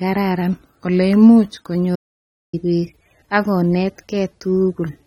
olekararn olemuch konyorke tipik ak konetke tugul